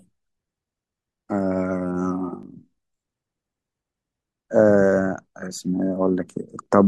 آه آه اسمها إيه؟ اقول لك إيه؟